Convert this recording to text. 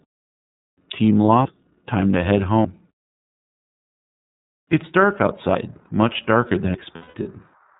Team lost, time to head home. It's dark outside, much darker than expected.